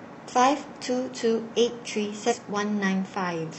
five two two eight three seven one nine five